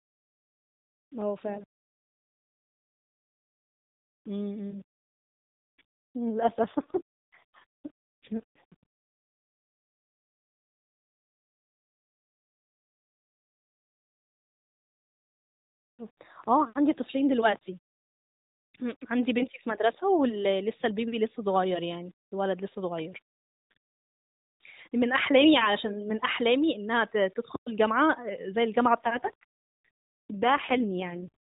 اه فعلا مم. مم. للاسف اه عندي طفلين دلوقتي مم. عندي بنتي في مدرسة ولسه البيبي لسه صغير يعني الولد لسه صغير من أحلامي علشان من أحلامي إنها ت- تدخل الجامعة آه، زي الجامعة بتاعتك ده حلمي يعني